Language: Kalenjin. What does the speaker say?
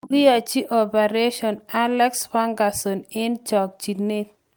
Kokiachi opereshon Alex Furgason eng' chakchinet.